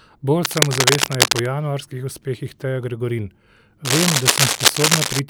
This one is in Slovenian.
Bolj samozavestna je po januarskih uspehih Teja Gregorin: "Vem, da sem sposobna priti